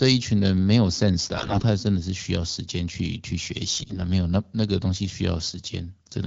一群人没有 sense 的，那他真的是需要时间去去学习，那没有那那个东西需要时间，真的